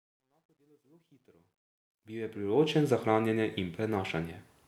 sem lahko delal zelo hitro, bil je priročen za hranjenje in prenašanje.